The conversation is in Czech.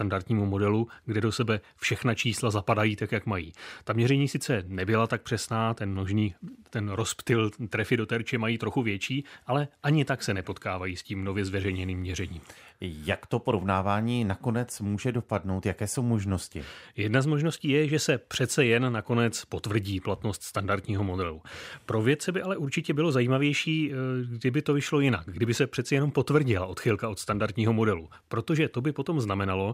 standardnímu modelu, kde do sebe všechna čísla zapadají tak, jak mají. Ta měření sice nebyla tak přesná, ten nožní, ten rozptyl trefy do terče mají trochu větší, ale ani tak se nepotkávají s tím nově zveřejněným měřením. Jak to porovnávání nakonec může dopadnout? Jaké jsou možnosti? Jedna z možností je, že se přece jen nakonec potvrdí platnost standardního modelu. Pro vědce by ale určitě bylo zajímavější, eh, kdyby to vyšlo jinak, kdyby se přece jenom potvrdila odchylka od standardního modelu, protože to by potom znamenalo,